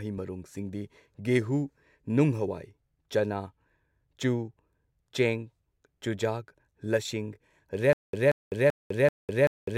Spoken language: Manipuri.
ꯃꯍꯩ ꯃꯔꯣꯡꯁꯤꯡꯗꯤ ꯒꯦꯍꯨ, ꯅꯨꯡ ꯍꯋꯥꯏ, ꯆꯅꯥ, ꯆꯨ, ꯆꯦꯡ, ꯆꯨꯖꯥꯛ, ꯂꯁꯤꯡ,